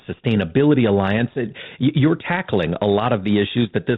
Sustainability Alliance. You're tackling a lot of the issues that this